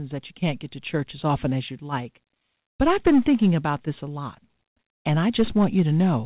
that you can't get to church as often as you'd like, but I've been thinking about this a lot, and I just want you to know